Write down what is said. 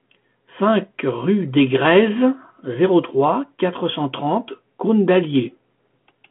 cinq rue des Grèzes, zéro trois, quatre cent trente Cosne-d'Allier